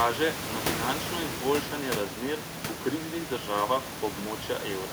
kaže na finančno izboljšanje razmer v kriznih državah območja evra.